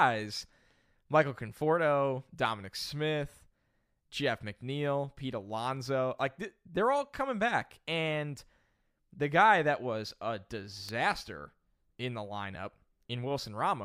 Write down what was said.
guys, Michael Conforto, Dominic Smith, Jeff McNeil, Pete Alonso, like they're all coming back. And the guy that was a disaster in the lineup in Wilson